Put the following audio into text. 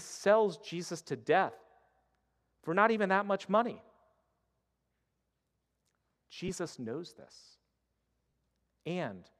sells Jesus to death for not even that much money. Jesus knows this, and